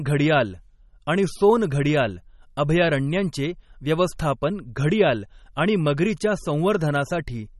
घडियाल आणि सोन घडियाल अभयारण्यांचे व्यवस्थापन घडियाल आणि मगरीच्या संवर्धनासाठी